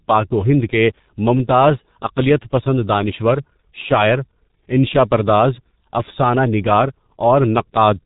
پاک و ہند کے ممتاز عقلیت پسند دانشور، شاعر، انشا پرداز، افسانہ نگار اور نقاد